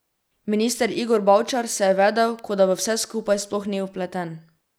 Minister Igor Bavčar se je vedel, kot da v vse skupaj sploh ni vpleten.